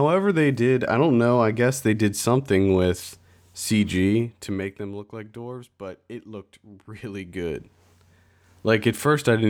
however they did i don't know i guess they did something with cg to make them look like dwarves but it looked really good like at first i didn't